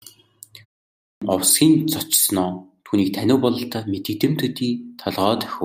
овсхийн цочсоноо түүнийг танив бололтой мэдэгдэм төдий толгой дохив.